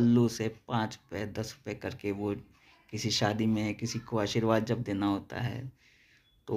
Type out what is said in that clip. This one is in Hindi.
पल्लू से पाँच रुपये दस रुपये करके वो किसी शादी में किसी को आशीर्वाद जब देना होता है तो